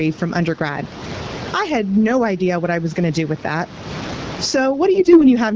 from undergrad. I had no idea what I was going to do with that. So, what do you do when you have